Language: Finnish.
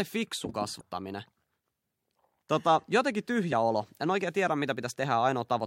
fiksu kasvattaminen. Tota, jotenkin tyhjä olo. En oikein tiedä, mitä pitäisi tehdä. Ainoa tavoite